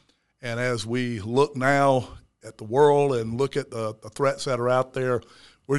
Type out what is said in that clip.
And as we look now at the world and look at the, the threats that are out there, we're